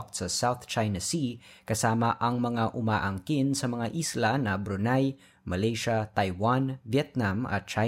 sa South China Sea kasama ang mga umaangkin sa mga isla na Brunei, Malaysia, Taiwan, Vietnam at